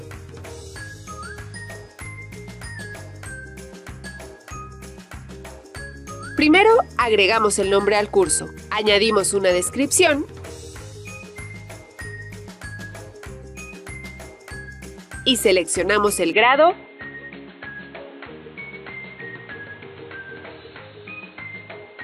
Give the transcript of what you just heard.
Primero, agregamos el nombre al curso, añadimos una descripción y seleccionamos el grado